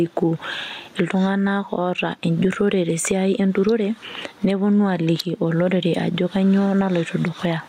alimu ltunganak enjurore tesiai eremore neponu aliki olorere ajo kanyio naloito dukuya